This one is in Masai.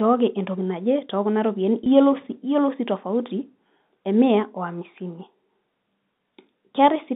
nchooki entoki naje naa iyiolou sii tofauti emiya oo amisini keetae sii